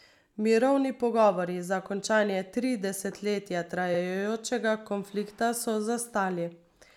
Mirovni pogovori za končanje tri desetletja trajajočega konflikta so zastali.